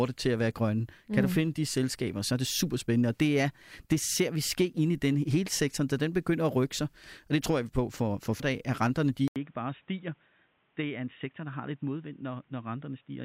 til at være grønne. Kan mm. du finde de selskaber, så er det super spændende. Og det, er, det ser vi ske ind i den hele sektoren, da den begynder at rykke sig. Og det tror jeg vi på for, for flere af, at renterne de ikke bare stiger. Det er en sektor, der har lidt modvind, når, når renterne stiger.